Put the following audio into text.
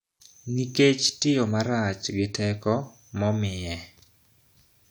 Nikech tiyo marach gi teko momiye;